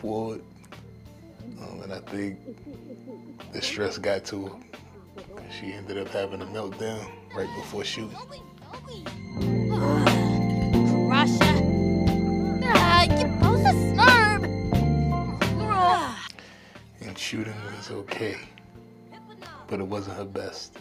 Ward. Um, and I think the stress got to her. She ended up having a meltdown right before shooting. Ah, and shooting was okay, but it wasn't her best.